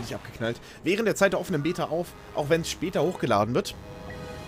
ich abgeknallt. Während der Zeit der offenen Beta auf, auch wenn es später hochgeladen wird.